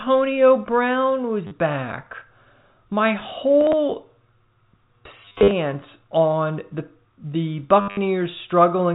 Antonio Brown was back. My whole stance on the the Buccaneers struggling